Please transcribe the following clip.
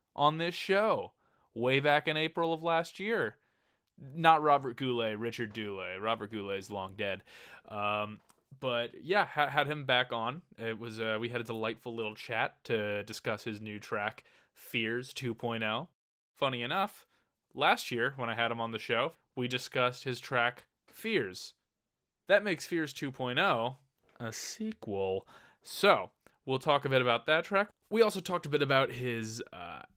on this show way back in April of last year not Robert Goulet, Richard Dooley. Robert Goulet is long dead. Um, but yeah, ha- had him back on. It was uh, we had a delightful little chat to discuss his new track, Fears 2.0. Funny enough, last year when I had him on the show, we discussed his track Fears. That makes Fears 2.0 a sequel. So we'll talk a bit about that track. We also talked a bit about his uh,